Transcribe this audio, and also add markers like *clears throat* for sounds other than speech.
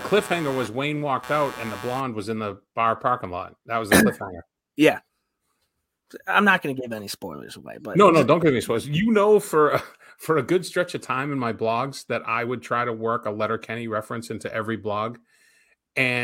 The cliffhanger was Wayne walked out and the blonde was in the bar parking lot. That was the *clears throat* cliffhanger. yeah. I'm not going to give any spoilers away, but no, no, don't give me spoilers. You know, for *laughs* for a good stretch of time in my blogs, that I would try to work a Letter Kenny reference into every blog, and